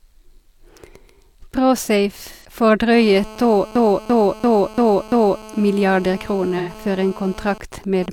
"Prosafe" får drøye to milliarder kroner for en kontrakt med "Murphy Oil".